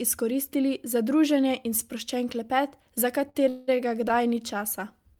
izkoristili za druženje in sproščen klepet, za katerega kdaj ni časa.